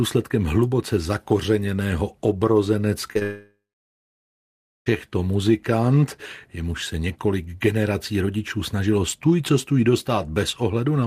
důsledkem hluboce zakořeněného obrozeneckého Čech to muzikant, jemuž se několik generací rodičů snažilo stůj co stůj dostat bez ohledu na